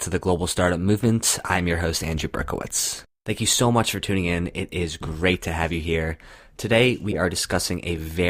to the Global Startup Movement. I'm your host, Andrew Berkowitz. Thank you so much for tuning in. It is great to have you here. Today, we are discussing a very